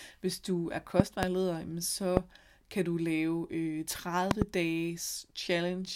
Hvis du er kostvejleder, så kan du lave øh, 30 dages challenge,